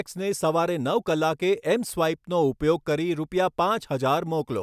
કોન્ટેક્ટ્સને સવારે નવ કલાકે એમ સ્વાઈપનો ઉપયોગ કરી રૂપિયા પાંચ હજાર મોકલો